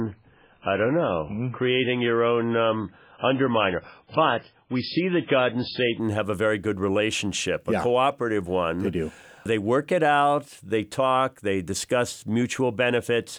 I don't know, mm-hmm. creating your own um, underminer. But we see that God and Satan have a very good relationship, a yeah. cooperative one. They do. They work it out, they talk, they discuss mutual benefits,